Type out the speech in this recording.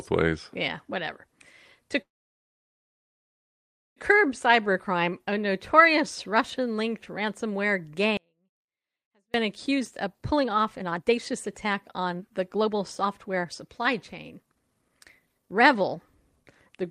ways. Yeah, whatever. To curb cybercrime, a notorious Russian linked ransomware gang been accused of pulling off an audacious attack on the global software supply chain. REvil, the